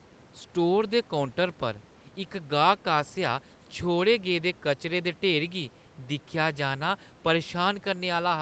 स्टोरै दे काउंटर पर इक गाह्कै आसेआ छोड़े गेदे कचरे दे ढेर गी दिक्खेआ जाना परेशान करने आह्‌ला